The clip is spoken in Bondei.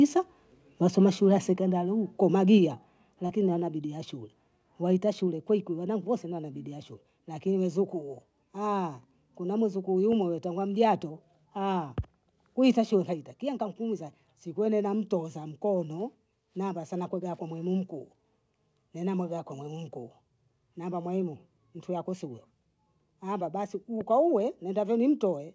kabisa, wasoma shule ya sekondari huko magia lakini hana bidii ya shule, waita shule kwiki, wanangu wose wanabidii ya shule, lakini zukuu kuna mzukuu mwei tanga mjato, kwita shui kaita kia kampumza, sikwene na mto za mkono, namba sa nakuwaga mwaimu mkuu, na namba zako namkuu, namba mwaimu mtu hakosiwe, amba basi ukauwe nendavyo nimtoe,